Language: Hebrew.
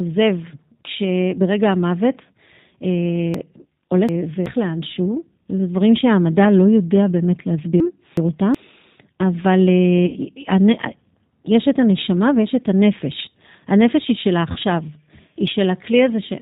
שעוזב כש... ברגע המוות, אה, והולך לאנשהו, זה דברים שהמדע לא יודע באמת להסביר אותם, אבל אה, יש את הנשמה ויש את הנפש. הנפש היא של העכשיו. היא של הכלי הזה,